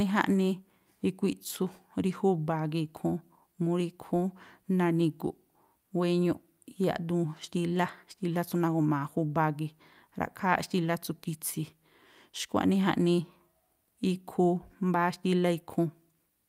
jaꞌnii ikuiꞌtsu rí júba̱a gii̱ ikhúún, mu rí ikhúún nani̱gu̱ꞌ wéñúꞌ yaꞌduun xtílá, xtílá tsú nagu̱maa júba̱a gii̱. Ra̱ꞌkhááꞌ xtílá tsú kitsi̱i̱. Xkua̱ꞌnii jaꞌnii ikhuu mbáá xtílá ikhúún.